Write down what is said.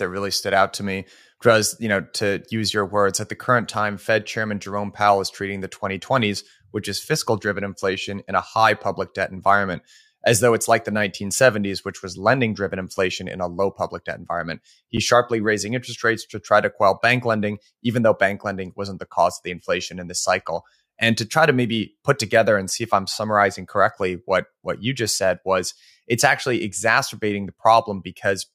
that really stood out to me, which you know, to use your words, at the current time, Fed Chairman Jerome Powell is treating the 2020s, which is fiscal driven inflation, in a high public debt environment, as though it's like the 1970s, which was lending driven inflation in a low public debt environment. He's sharply raising interest rates to try to quell bank lending, even though bank lending wasn't the cause of the inflation in this cycle. And to try to maybe put together and see if I'm summarizing correctly what what you just said was it's actually exacerbating the problem because